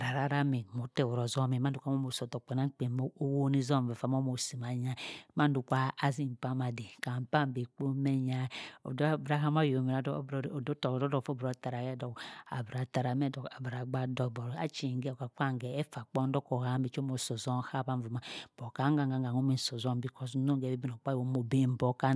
ararari iki miena ddohk moh tewod ozum mando amomosi ha owoni zum. moh si manyah manyah manda kha azim kpam adey kham kpang bhe kha mhenya oda abira ahama oyomina obro ddohk tohk abra tarah meh ddohk abra gbau ddohk but achin khe okar kwam etaa kpong dokho hameh kho su ozum kawa duma but kha ham umi soh ozum because onnong beh bi igbimogkpaasi omoh bem buck